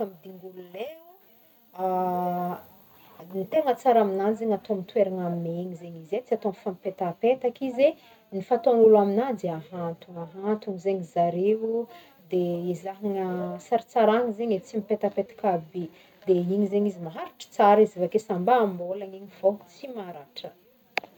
amy dingolo ley ny tegna tsara aminanjy atao amy toeragna megny zegny, tsy atao mipetapetaky izy e, ny fataogn'ny olo aminanjy ahantogna- ahantogny zegny zareo, de ezahigna sarisarahigny zegny tsy mipetapetaka be de igny zegny izy maharitry tsara izy avy ake sa mba ambolagna igny fô tsy maratra.